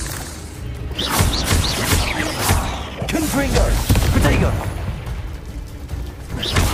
Potato!